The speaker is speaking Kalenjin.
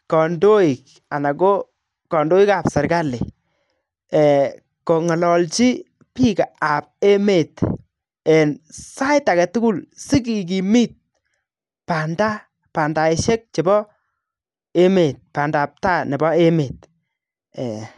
kandoik anan ko kandoikab serikali eeh kong'olochi biikab emet en sait agetugul sikikimit banda bandaisiek chebo emet bandab taa nebo emet ee.